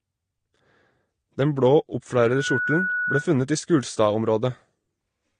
Den blå oppflerrede kjortelen ble funnet i Skulstadområdet.